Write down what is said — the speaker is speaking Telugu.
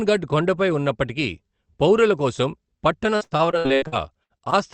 కొండపై ఉన్నప్పటికీ, పౌరులకోసం పట్టణ స్థావరం లేక ఆస్థాన